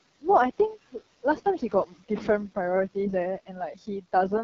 no I think last time he got different priorities eh and like he doesn't